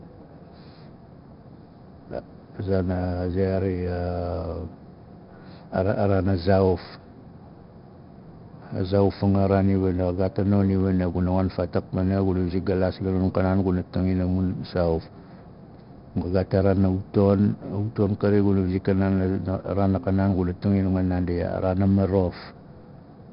A k- a zaan a ze ari a raa- a raan a zaauf a zaauf anga a raan i wana xa gaat a non i wana guna waan faatak pana guna wizik galaas la non a kanaan guna tangin a mun saauf ka gaat a raan a uton a ton kari guna wizik kanaan laraa raan a kanaan guna tangin nanga